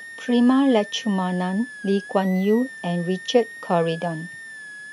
Prema Letchumanan Lee Kuan Yew and Richard Corridon